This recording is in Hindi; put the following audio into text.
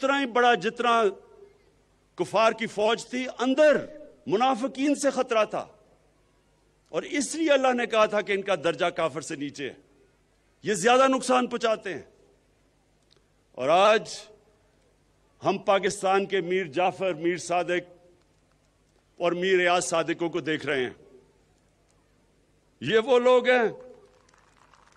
उतना ही बड़ा जितना कुफार की फौज थी अंदर मुनाफिकीन से खतरा था और इसलिए अल्लाह ने कहा था कि इनका दर्जा काफिर से नीचे है ये ज्यादा नुकसान पहुंचाते हैं और आज हम पाकिस्तान के मीर जाफर मीर सादक और मीर रियाज सादकों को देख रहे हैं ये वो लोग हैं